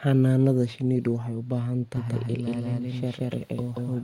Xannaanada shinnidu waxay u baahan tahay ilaalin sharci oo xooggan.